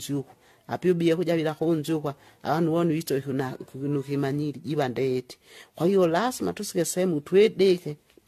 uko. Apyubie kujavila kunzi ukwa, avanu voni visove visove ukunagu ukukunukimanyiri jiva ndet, kwahiyo lasima tusike seheumu twidike,